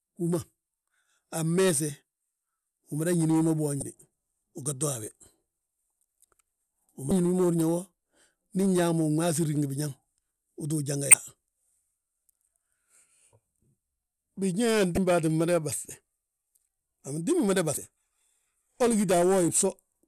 hú ma, a mmeese, umada ñíni wi ma boonjini, uga to a we, umada ñíni húri yaa wo, ndi nyaa wi mo winwaasiri ngi biñaŋ uu ttu janga yaa. Bije yaa antimbaa ttim mada baŧe, antimbi mada baŧe holi gíta awooye bso.